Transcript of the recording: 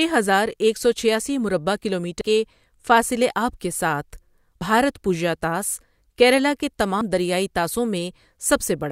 ہزار ایک سو چھیاسی مربع کلومیٹر کے فاصل آب کے ساتھ، بھارتپوژا طاس کیرالہ کے تمام دریائی طاسوں میں سب سے بڑا